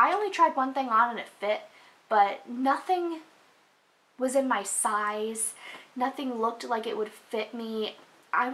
I only tried one thing on and it fit, but nothing was in my size. Nothing looked like it would fit me. I